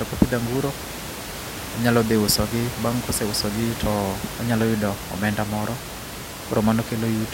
kopidho anguro, onyalo dhi uso gi, bang' koseuso gi to, onyalo yudo omenda moro. Koro mano kelo yuto